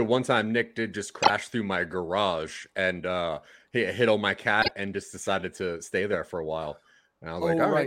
One time Nick did just crash through my garage and uh he hit on my cat and just decided to stay there for a while. And I was oh, like, all right.